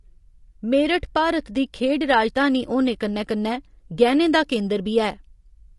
मेरठ भारत दी खेढ राजधानी होने कन्नै कन्नै गैह्‌‌‌नें दा केंदर बी ऐ।